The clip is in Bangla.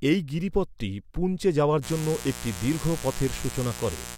এই গিরিপথটি পুঞ্চে যাওয়ার জন্য একটি দীর্ঘ পথের সুচনা করে।